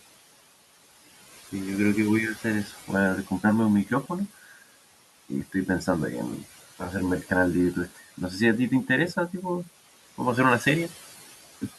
Sí, yo creo que voy a hacer eso. Voy a comprarme un micrófono y estoy pensando ahí en hacerme el canal de YouTube este. No sé si a ti te interesa, tipo, cómo hacer una serie